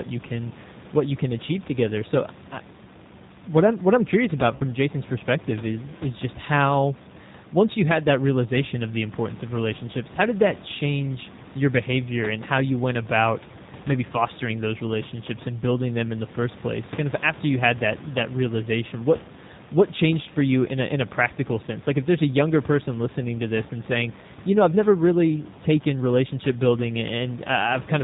you can what you can achieve together. So, I, what I'm what I'm curious about from Jason's perspective is is just how once you had that realization of the importance of relationships, how did that change? your behavior and how you went about maybe fostering those relationships and building them in the first place kind of after you had that that realization what what changed for you in a, in a practical sense like if there's a younger person listening to this and saying you know i've never really taken relationship building and i've kind